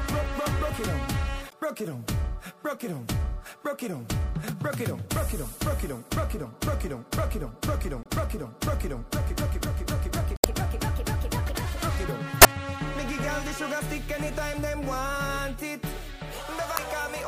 broke, broke, broke it on. Broke it on. Broke it on. Broke it on. Broke it on. Broke it on. Broke it on. Broke it on. Broke it on. Broke it on. Broke it on. Broke it on. Broke it on. Broke it on. Broke it, broke it, broke it, broke it, broke it.